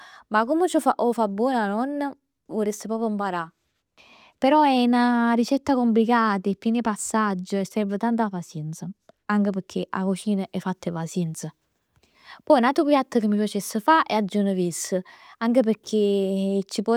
ma come c' 'o fa buon, 'o fa buon 'a nonna? M' vuless proprj imparà, però è 'na ricetta complicata, è chien 'e passagg e serve tanta pazienza. Anche pecchè 'a cucinà è fatta 'e pazienza. Poj n'atu piatto ca m' piacess 'e fa è 'a genuves. Anche pecchè 'e cipolle